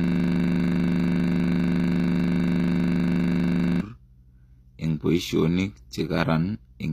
en paishonik che karan en